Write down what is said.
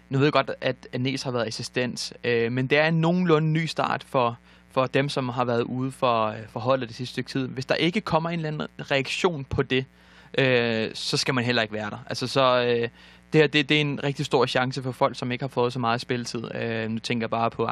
Nu ved jeg godt, at Anes har været assistent, øh, men det er en nogenlunde ny start for, for dem, som har været ude for, øh, for holdet det sidste stykke tid. Hvis der ikke kommer en eller anden reaktion på det, øh, så skal man heller ikke være der. Altså, så øh, det her, det, det er en rigtig stor chance for folk, som ikke har fået så meget spilletid. Øh, nu tænker jeg bare på